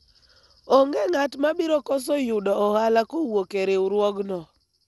onge ng'at mabiro koso yudo ohala kowuok e riwuogno